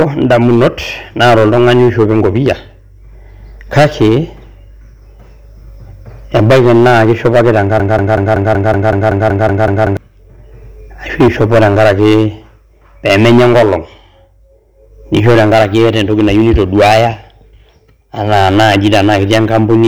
ndamunot naata oltungani oishopo enkopia kake ebaki naa eishopo ake tengaraki ashu eishopo tengaraki pemenya enkolong ashu tengaraki ashu tengaraki eeta entoki nayeu neitoduuya ana anaaji le enkampuni